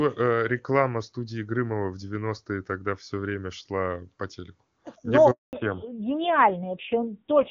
э, реклама студии Грымова в 90-е тогда все время шла по телеку. Не Но ну, всем. гениальный вообще, он точно